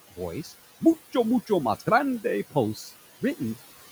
voice, mucho, mucho más grande posts written for